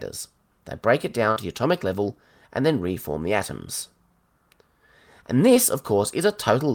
They break it down to the atomic level and then reform the atoms. And this, of course, is a total